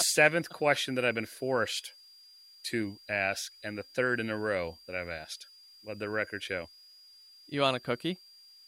seventh question that I've been forced to ask, and the third in a row that I've asked. Let the record show. You want a cookie?